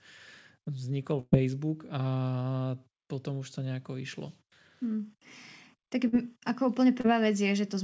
vznikol Facebook a potom už to nejako išlo. Mm. Tak ako úplne prvá vec je, že to